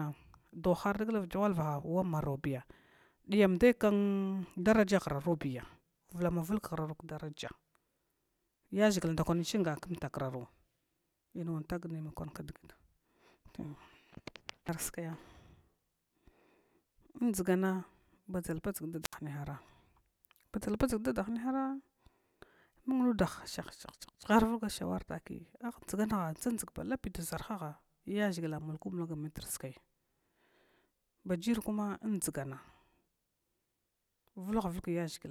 dugha ar daga da vigya shuvahi diyan, mdai kdraja hrarubiy vulama vulg kdraja yaʒhig ndaku chngan kmtakrary mwan tagne makwa kdigita ah skaaya dʒgna badʒa ibu hina hara badʒabadʒg dada hinahara mun nudah shakh shakh shakh ar vugwa shawar takiya dʒandʒha ba lapi lapi dʒarhaha yaʒhigla mulku mulga armitr kskai baji kum in dʒgana vulga vulgyaʒhigu